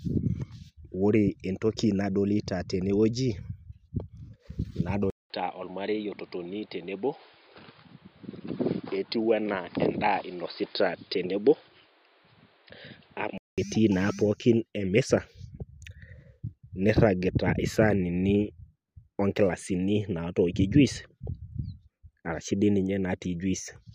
Wore entoki nadolita tenewoji, nadolita olmarei ototoni tenebo, etiu enaa endaa inosita tenebo, amu etii naa pookin emisa, nirragita isaanini ogilasini naatokie juice, arashu dii ninye naatii juice.